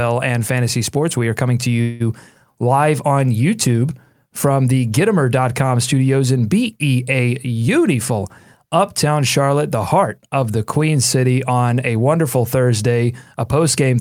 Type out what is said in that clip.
and fantasy sports. We are coming to you live on YouTube from the Gittimer.com studios in BEA, beautiful Uptown Charlotte, the heart of the Queen City, on a wonderful Thursday, a post game